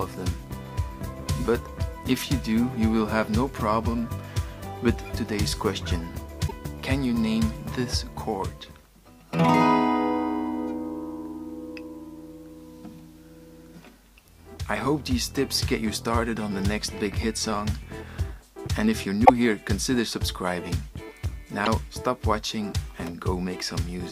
of them. But if you do, you will have no problem with today's question. Can you name this chord? I hope these tips get you started on the next big hit song. And if you're new here, consider subscribing. Now stop watching and go make some